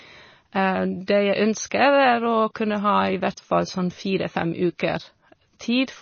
Det jeg ønsker er å kunne ha i hvert fall sånn fire fem uker tid